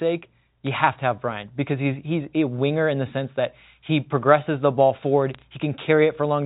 sake, you have to have Brian because he's he's a winger in the sense that he progresses the ball forward. He can carry it for long